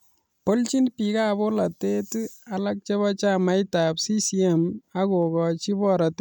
Boljin bik ab bolotet alak chebo chamait ab CCM akokochi baratet